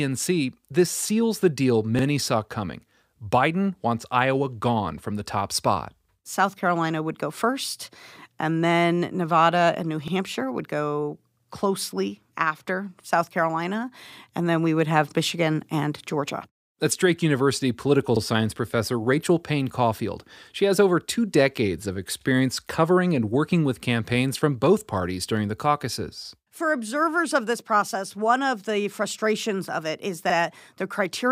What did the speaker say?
DNC. This seals the deal many saw coming. Biden wants Iowa gone from the top spot. South Carolina would go first, and then Nevada and New Hampshire would go closely after South Carolina, and then we would have Michigan and Georgia. That's Drake University political science professor Rachel Paine Caufield. She has over two decades of experience covering and working with campaigns from both parties during the caucuses. For observers of this process, one of the frustrations of it is that the criteria